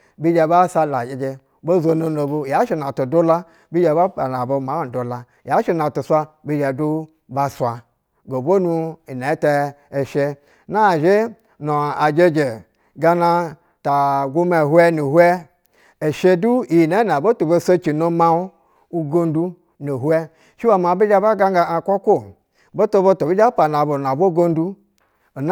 Bizhɛ ba salajɛ, bo zwonono bu, yashɛ una tu dula, bi zhɛ baa salajɛ maa dula, ya shɛ una tu swa bi zhɛ du ba swa. Go bwonu inɛɛtɛ. I shɛ. Nazhɛ na ajɛjɛ gana ta-a aguma hwɛ ni hwɛ ishɛ du iyi nɛɛnɛ butu bo socino miauɧ ugaiƌu uhwɛ shɛ wɛ ma bizhɛ biganga aɧ kwakwa-o butu butu bi zhɛ ba pana bu una bwa ugonƌu unaa